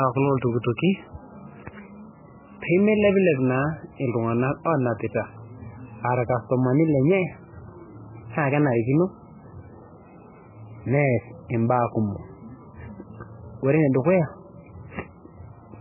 loo iltukutuki peemeilepilep iltung'anak oonapita naa kenarikino neas imbaa kumok ore enedukuya